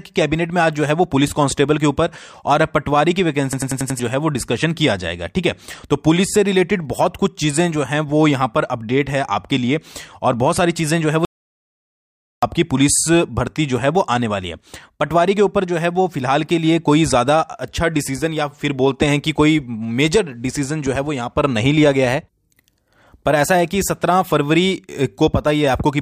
कि कैबिनेट में आज जो है वो पुलिस कांस्टेबल के ऊपर और पटवारी की वैकेंसीज जो है वो डिस्कशन किया जाएगा ठीक है तो पुलिस से रिलेटेड बहुत कुछ चीज़ें जो हैं वो यहाँ पर अपडेट है आपके लिए और बहुत सारी चीज़ें जो है वो आपकी पुलिस भर्ती जो है वो आने वाली है पटवारी के ऊपर जो है वो फिलहाल के लिए कोई ज़्यादा अच्छा डिसीज़न या फिर बोलते हैं कि कोई मेजर डिसीज़न जो है वो यहाँ पर नहीं लिया गया है पर ऐसा है कि 17 फरवरी को पता ही है आपको कि